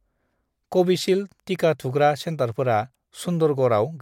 कविसिल्द टिका थुग्रा सेन्टारफोरा सुन्दरगड़आव